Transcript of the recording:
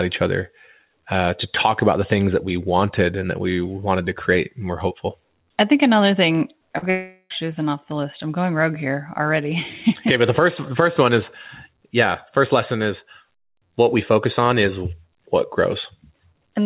each other, uh, to talk about the things that we wanted and that we wanted to create and we're hopeful. I think another thing. Okay, actually isn't off the list. I'm going rogue here already. okay, but the first the first one is, yeah, first lesson is what we focus on is what grows. And